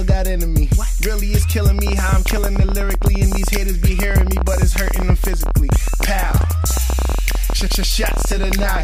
got into me. What? Really, it's killing me how I'm killing it lyrically, and these haters be hearing me, but it's hurting them physically. Pow sh sh shots to the noggin.